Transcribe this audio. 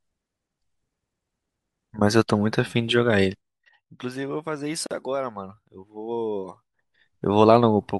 Mas eu tô muito afim de jogar ele. Inclusive, eu vou fazer isso agora, mano. Eu vou. Eu vou lá no pro